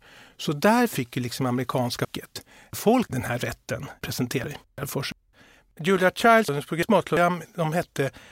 Så där fick ju liksom amerikanska folket den här rätten presenterad för sig. Julia Childs matlagningsprogram de hette